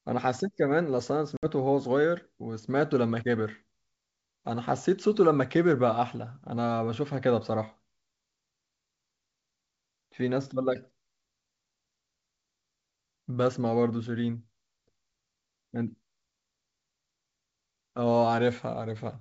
انا حسيت كمان لأصل انا سمعته وهو صغير وسمعته لما كبر انا حسيت صوته لما كبر بقى احلى انا بشوفها كده بصراحة في ناس تقول لك بسمع برضو شيرين أنت- اه عارفها عارفها